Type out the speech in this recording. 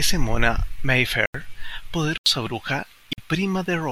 Mona Mayfair, poderosa bruja y prima de Rowan,